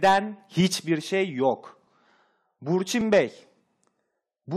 neden hiçbir şey yok? Burçin Bey, bu